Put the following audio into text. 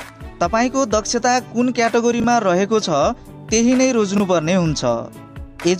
तपाईँको दक्षता कुन क्याटेगोरीमा रहेको छ त्यही नै रोज्नुपर्ने हुन्छ